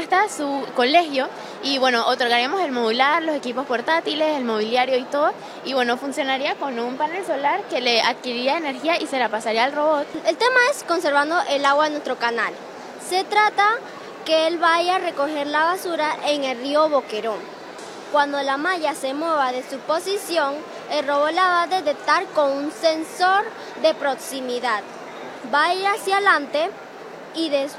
hasta su colegio y bueno, otorgaríamos el modular, los equipos portátiles, el mobiliario y todo y bueno, funcionaría con un panel solar que le adquiriría energía y se la pasaría al robot. El tema es conservando el agua en nuestro canal. Se trata que él vaya a recoger la basura en el río Boquerón. Cuando la malla se mueva de su posición, el robot la va a detectar con un sensor de proximidad. Va a ir hacia adelante y